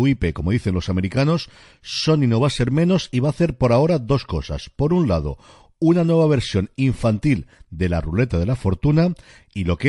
IP, como dicen los americanos, Sony no va a ser menos y va a hacer por ahora dos cosas. Por un lado, una nueva versión infantil de la ruleta de la fortuna y lo que